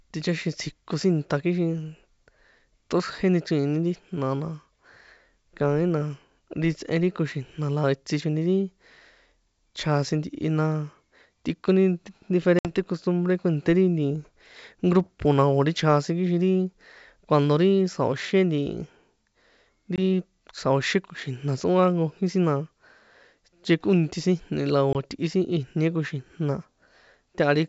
Ticháxi̱n tsji̱ko sin nṭa̱ kixin tꞌoxrjeni chriini ti jna̱ na, kaín na ri tsꞌen ri koxijna̱ la itsi choni ri chjasin ntihi na, tꞌikoni diferente costumbre kuènṭé ri nti grupo na o̱ ri chjasin kixin ri, cuando ri sa̱oxen nti, ri sa̱oxen koxijna̱ tsꞌoan nkojín sin na, nchekꞌonti sin ijni̱ la o̱ tꞌi sin ijniĕ koxijna̱, taha ri